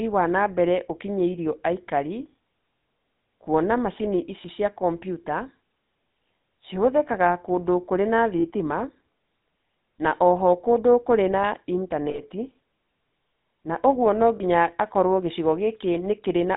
wa na mbere ũkinyĩirio aikari. Kuona macini ici cia kompiuta cihũthĩkaga kũndũ kũrĩ na thitima na oho kũndũ kũrĩ na intaneti. Na ũguo no nginya akorwo gĩcigo gĩkĩ nĩ kĩrĩ na